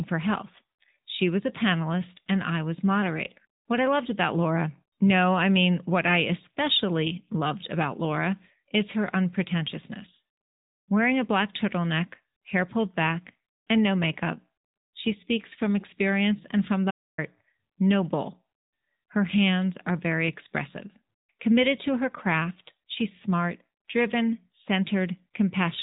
for health. She was a panelist and I was moderator. What I loved about Laura no, I mean, what I especially loved about Laura is her unpretentiousness. Wearing a black turtleneck, hair pulled back, and no makeup, she speaks from experience and from the heart, noble. Her hands are very expressive. Committed to her craft, she's smart, driven, centered, compassionate,